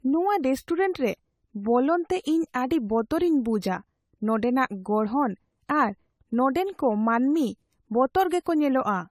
ᱱᱚᱣᱟ ᱨᱮᱥᱴᱩᱨᱮᱱᱴ ᱨᱮ ᱵᱚᱞᱚᱱᱛᱮ ᱤᱧ ᱟᱹᱰᱤ ᱵᱚᱛᱚᱨᱤᱧ ᱵᱩᱡᱷᱼᱟ ᱾ ᱱᱚᱸᱰᱮᱱᱟᱜ ᱜᱚᱲᱦᱚᱱ ᱟᱨ ᱱᱚᱸᱰᱮᱱ ᱠᱚ ᱢᱟᱹᱱᱢᱤ ᱵᱚᱛᱚᱨ ᱜᱮᱠᱚ ᱧᱮᱞᱚᱜᱚᱜᱼᱟ ᱾